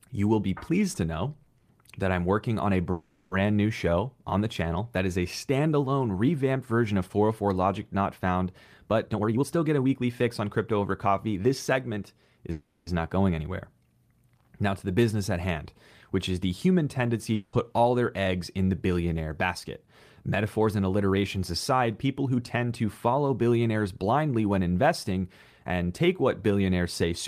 You will be pleased to know that I'm working on a brand new show on the channel that is a standalone, revamped version of 404 Logic Not Found. But don't worry, you will still get a weekly fix on crypto over coffee. This segment is not going anywhere. Now to the business at hand, which is the human tendency put all their eggs in the billionaire basket. Metaphors and alliterations aside, people who tend to follow billionaires blindly when investing and take what billionaires say